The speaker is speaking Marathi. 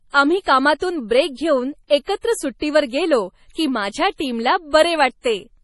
आम्ही कामातून ब्रेक घेऊन एकत्र सुट्टीवर गेलो की माझ्या टीमला बरे वाटते.